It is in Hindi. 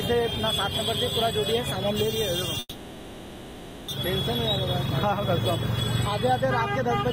इसे इतना सात नंबर से पूरा जो भी है सामान ले लिया टेंशन हो जाएगा हाँ, हाँ आधे आधे रात के दस